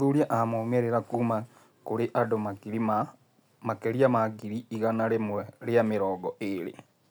Athuthuria a moimĩrĩra kuuma kũrĩ andũ makĩria ma ngirĩ igana rĩmwe rĩa mĩrongo ĩrĩ.